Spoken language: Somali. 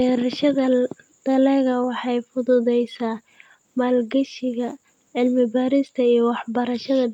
Beerashada dalaggu waxay fududaysaa maalgashiga cilmi baarista iyo waxbarashada